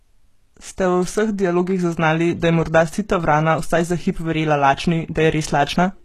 Ste v vseh dialogih zaznali, da je morda sita vrana vsaj za hip verjela lačni, da je res lačna?